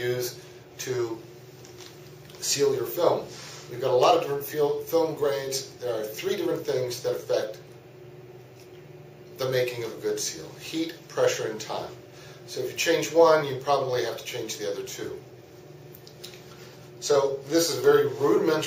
use to seal your film. We've got a lot of different film grades. There are three different things that affect the making of a good seal. Heat, pressure, and time. So if you change one, you probably have to change the other two. So this is a very rudimentary